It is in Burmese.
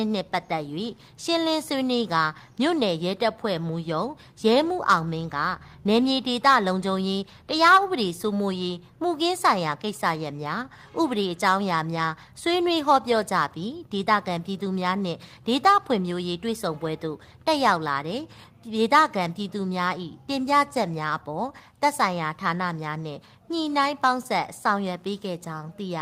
စ်နဲ့ပတ်သက်၍ရှင်းလင်းဆွေးနွေးကမြို့နယ်ရဲတပ်ဖွဲ့မှူးယုံရဲမှူးအောင်မင်းကနယ်မြေဒေသလုံခြုံရေးတရားဥပဒေစိုးမိုးရေးမှုကင်းဆိုင်ရာ ကိစ္စရပ်များဥပဒေအကြောင်းအရာများဆွေးနွေးဟောပြောကြပြီးဒေသခံပြည်သူများနဲ့ဒေသဖွံ့ဖြိုးရေးတွဲဆောင်ပွဲသို့တက်ရောက်လာတဲ့ဒေသခံပြည်သူများ၏တင်ပြချက်များအပေါ်သက်ဆိုင်ရာဌာနများနဲ့ညှိနှိုင်းပေါင်းဆက် ဆောင်ရွက်ပေးခဲ့ကြောင်းသိရ